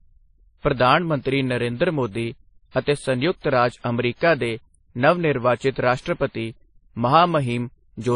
ਪ੍ਰਧਾਨ ਮੰਤਰੀ ਨਰੇਂਦਰ ਮੋਦੀ ਅਤੇ ਸੰਯੁਕਤ ਰਾਜ ਅਮਰੀਕਾ ਦੇ ਨਵ ਨਿਰਵਾਚਿਤ ਰਾਸ਼ਟਰਪਤੀ ਮਹਾਮਹਿਮ